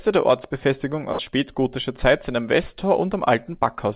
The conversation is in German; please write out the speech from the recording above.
der Ortsbefestigung aus spätgotischer Zeit sind am Westtor und am "Alten Backhaus"